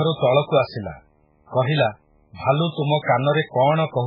ତଳକୁ ଆସିଲା, କହିଲା, ଭାଲୁ ତୁମ କାନରେ କଅଣ